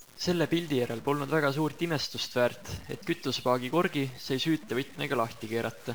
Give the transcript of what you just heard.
Selle pildi järel polnud väga suurt imestust väärt, et kütusepaagi korgi sai süütevõtmega lahti keerata.